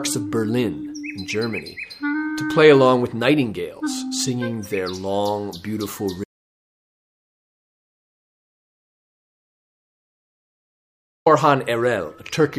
of Berlin in Germany to play along with nightingales, singing their long, beautiful, Korhan Erel, a Turkish